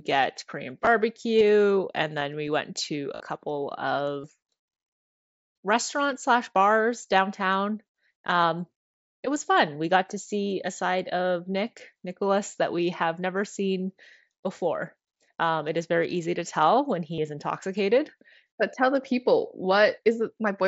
get Korean barbecue, and then we went to couple of restaurants slash bars downtown. Um, it was fun. We got to see a side of Nick, Nicholas, that we have never seen before. Um, it is very easy to tell when he is intoxicated. But tell the people what is my